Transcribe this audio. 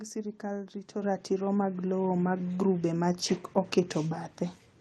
sirkal rito ratiro mag lowo mag grube ma chik oketo bathe.